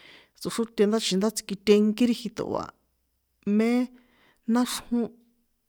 tsoxróte ndá tsjixin ndá tsikitenkí ri jiṭꞌo̱ a, mée, náxrjón,